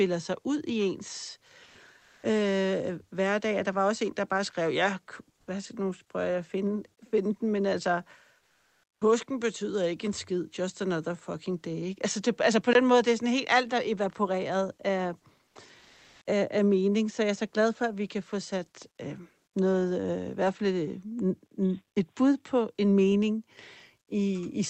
sig ud i ens øh, hverdag. Og der var også en, der bare skrev, ja, hvad nu prøver jeg at finde, finde den, men altså påsken betyder ikke en skid, just another fucking day. Ikke? Altså, det, altså på den måde, det er sådan helt alt, der evaporeret af, af, af mening, så jeg er så glad for, at vi kan få sat øh, noget, øh, i hvert fald et, et bud på en mening i, i